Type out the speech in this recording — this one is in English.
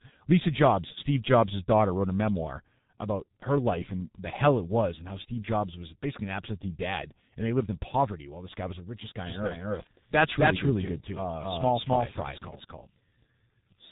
Lisa Jobs, Steve Jobs' daughter, wrote a memoir about her life and the hell it was and how Steve Jobs was basically an absentee dad and they lived in poverty while this guy was the richest guy on earth. That's really good too. Uh, Small Fry, I think it's called. Let's